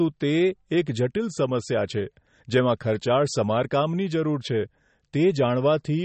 તે એક જટિલ સમસ્યા છે જેમાં ખર્ચાળ સમારકામની જરૂર છે તે જાણવાથી